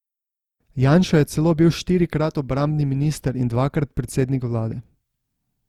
Janša je celo bil štirikrat obrambni minister in dvakrat predsednik vlade.